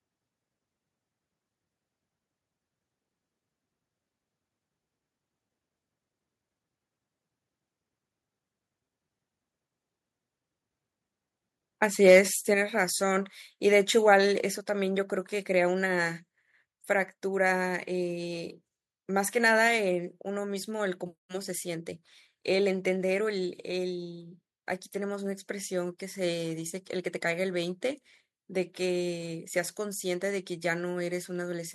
Así es, tienes razón. Y de hecho, igual eso también yo creo que crea una fractura, eh, más que nada en uno mismo, el cómo se siente, el entender o el, el, aquí tenemos una expresión que se dice que el que te caiga el 20 de que seas consciente de que ya no eres un adolescente,